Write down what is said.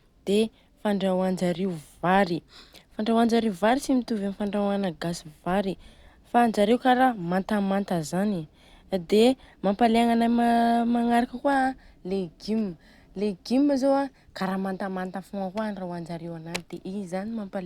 dia fandrahoanjario vary. Fandrahoanjario vary tsy mitovy amin'ny fandrahôan'ny Gasy vary fa anjareo kara matamanta zany. Dia mampaliagna anay magnaraka kôa an légume. Légume zô an kara mantamanta fogna kôa andraôanjareo ananjy. Dia igny zaniy mampaliagna